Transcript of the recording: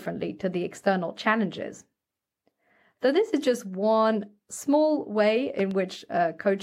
differently to the external challenges. So, this is just one small way in which uh, coaching